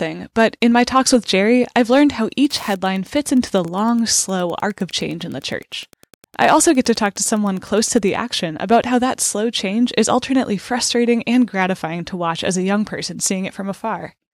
thing, but in my talks with Jerry, I've learned how each headline fits into the long, slow arc of change in the Church. I also get to talk to someone close to the action about how that slow change is alternately frustrating and gratifying to watch as a young person seeing it from afar.